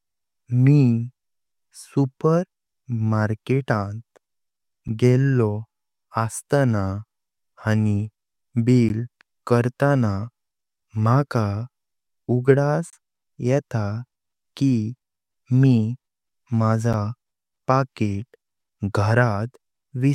मी सूपरमार्केटान गेलो अस्ताना आणी बिल करताना म्हाका उगदास येता कि मी माझा पाकिट घरात